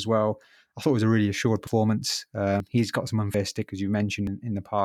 well. I thought it was a really assured performance. Um, he's got some unfair stick, as you mentioned in, in, the past,